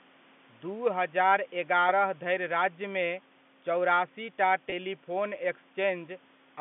दू हजार एगारह धरि राज्यमे, चौरासीटा टेलीफोन एक्सचेंज आ